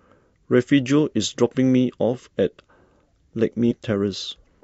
Refugio is dropping me off at Lakme Terrace